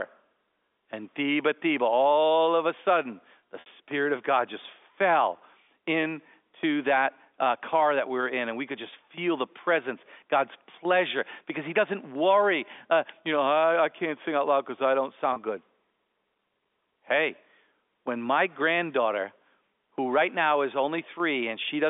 Theba, Tiba, all of a sudden, the Spirit of God just fell into that uh, car that we were in, and we could just feel the presence, God's pleasure, because He doesn't worry. Uh, you know, I, I can't sing out loud because I don't sound good. Hey, when my granddaughter, who right now is only three and she